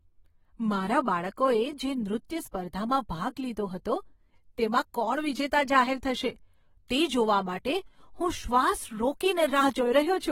મારા બાળકોએ જે નૃત્ય સ્પર્ધામાં ભાગ લીધો હતો, તેમાં કોણ વિજેતા જાહેર થશે તે જોવા માટે હું શ્વાસ રોકીને રાહ જોઈ રહ્યો